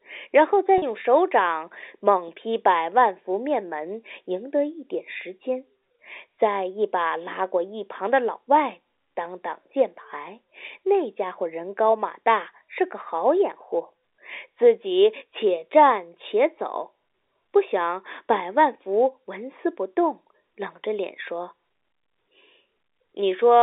然后再用手掌猛劈百万福面门，赢得一点时间，再一把拉过一旁的老外当挡箭牌。那家伙人高马大，是个好掩护，自己且战且走。不想百万福纹丝不动，冷着脸说：“你说